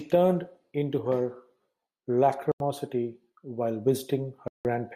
turned into her lachrymosity while visiting her grandparents.